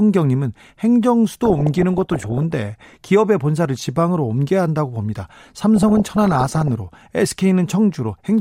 성경님은 행정 수도 옮기는 것도 좋은데 기업의 본사를 지방으로 옮겨야 한다고 봅니다. 삼성은 천안 아산으로, SK는 청주로 행정